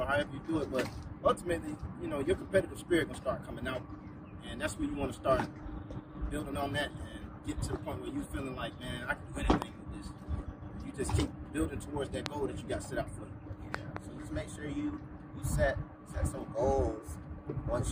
or however you do it. But ultimately, you know, your competitive spirit will start coming out, and that's where you want to start building on that and get to the point where you're feeling like, man, I can do anything with this. You just keep building towards that goal that you got set out for. Yeah. So just make sure you you set set some goals once